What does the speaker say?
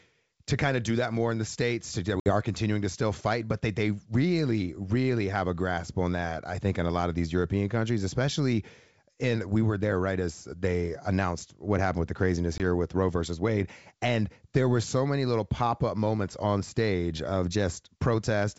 to kind of do that more in the states to, we are continuing to still fight but they, they really really have a grasp on that i think in a lot of these european countries especially and we were there right as they announced what happened with the craziness here with Roe versus Wade. And there were so many little pop up moments on stage of just protest